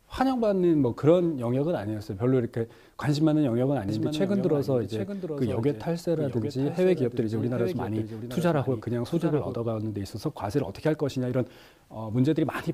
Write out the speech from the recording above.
환영받는 뭐 그런 영역은 아니었어요. 별로 이렇게 관심 많은 영역은 아닌데 최근 들어서 이제 그 역외 탈세라든지 해외 기업들이 이제 우리나라에서 많이 투자를 하고 그냥 소득을 얻어가는 데 있어서 과세를 어떻게 할 것이냐 이런 어 문제들이 많이